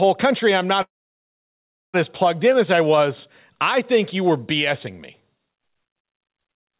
whole country, I'm not as plugged in as I was. I think you were BSing me.